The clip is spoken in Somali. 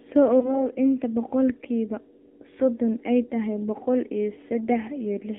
soo inta boqolkiiba soddon ay tahay boqol iyo saddex iyo